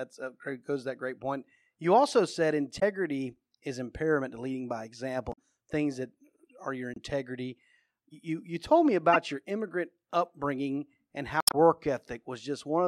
that's goes to that great point. You also said integrity is impairment to leading by example, things that are your integrity. You you told me about your immigrant upbringing and work ethic was just one of